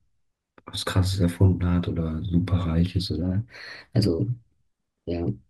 was Krasses erfunden hat oder superreich ist oder also ja.